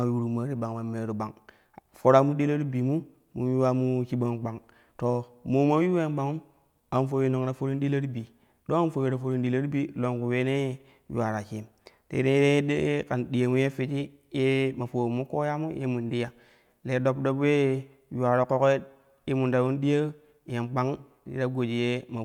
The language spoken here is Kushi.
yuuru maari bang nana meeri bang fom mu dilo ti biima mun yuugmu shiban kpang. To ma mo in uleen kpangum an foui nang ta forim dilo to bii do an fowi ta forim dilo ti bi longku uleenee yuula ta shiim tenee yeddo kan diyanu figi ye ma foulan mu koya mu ye mu li ya le dop dop ulee yuwaro ƙoƙoye mun ta yuum diya yen kpang ti ta goji ye ma